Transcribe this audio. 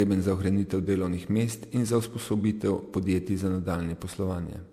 za ohranitev delovnih mest in za usposobitev podjetij za nadaljnje poslovanje.